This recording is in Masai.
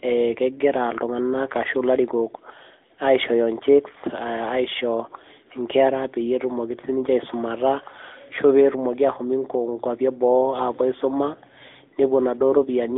ekegira iltung'anak ashu ilarikok aishooyo cheques aisho inkera peyie etumoki toi sininche aisumata ashu pee etumoki ashomoita inkuapi eboo aapuo asiuma, nepuo inaduo ropiyiani